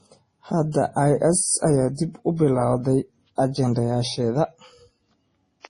hadda IS ayaa dib u bilowday ajandayaasheeda.